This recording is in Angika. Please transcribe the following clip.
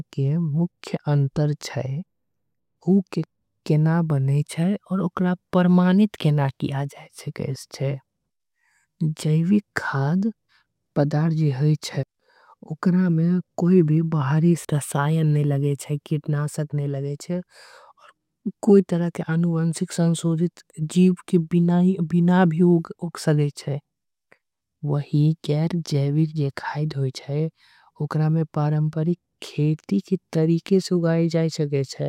पदार्थ होई छे ओकरा में कोई रासायनिक। पदार्थ नि लगे छे कीटनाशक कोई तरह से। आनुवंशिक जीव के संशोधित के बिना ही उग। सके छे पारंपरिक खेती के तरीके से उगाई जाई छे।